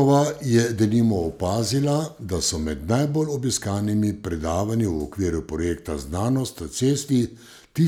je denimo opazila, da so med najbolj obiskanimi predavanji v okviru projekta Znanost na cesti